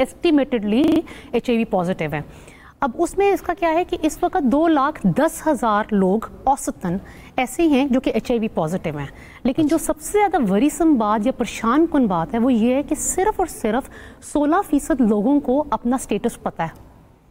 एस्टिमेटेडली H positive है अब उसमें इसका क्या है कि इस वक्त दो लाख दस हज़ार लोग औसतन ऐसे हैं जो कि एच पॉजिटिव हैं लेकिन जो अच्छा। सबसे ज़्यादा वरीसम बात या परेशान कन बात है वो ये है कि सिर्फ़ और सिर्फ सोलह फ़ीसद लोगों को अपना स्टेटस पता है